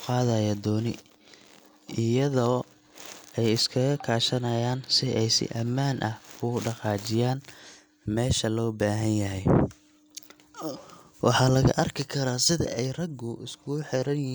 qaadaya dooni, iyadoo ay iskaga kaashanayaan si ay si ammaan ah ugu dhaqaajiyaan meesha loo baahan yahay. Waxa laga arki karaa sida ay raggu iskugu xirxiran